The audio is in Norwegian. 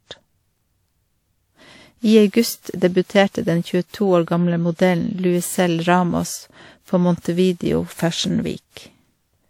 I august debuterte den 22 år gamle modellen Luisel Ramos på Montevideo Fashion Week.